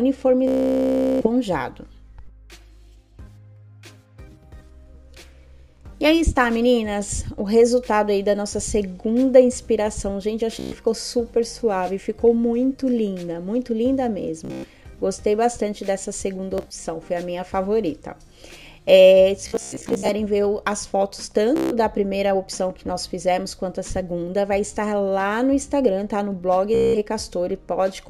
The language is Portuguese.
uniformizar esponjado. E aí está, meninas, o resultado aí da nossa segunda inspiração. Gente, eu achei ficou super suave, ficou muito linda, muito linda mesmo. Gostei bastante dessa segunda opção, foi a minha favorita. É, se vocês quiserem ver as fotos tanto da primeira opção que nós fizemos quanto a segunda, vai estar lá no Instagram, tá no blog Recastore pode